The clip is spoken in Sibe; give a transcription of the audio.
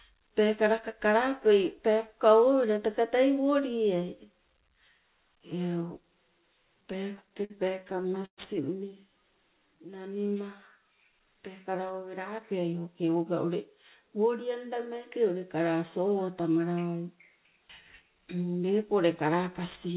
Peekala ka kalapei peepoka owela teke tei wolieai eu peepoke peekamasinne nanima peekala owela apeai okei oga ule wolianda leko kala sowo tamalawai lepo ule kalapasie.